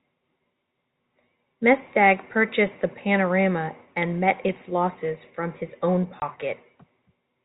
Mesdag purchased the panorama and met its losses from his own pocket.